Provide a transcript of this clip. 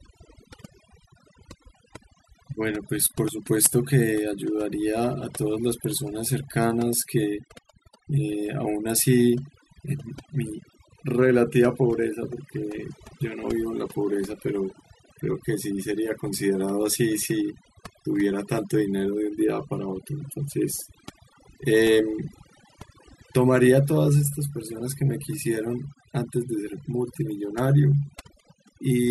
Bueno, pues por supuesto que ayudaría a todas las personas cercanas que eh, aún así en mi relativa pobreza, porque yo no vivo en la pobreza, pero creo que sí sería considerado así si tuviera tanto dinero de un día para otro. Entonces... Em, tomaría a todas estas personas que me quisieron antes de ser multimillonario y